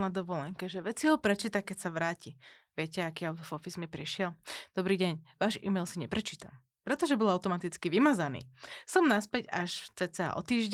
na dovolenke, že veci ho prečíta, keď sa vráti. Viete, aký out of office mi prišiel? Dobrý deň, váš e-mail si neprečítam pretože byl automaticky vymazaný. Som naspäť až cca o týždeň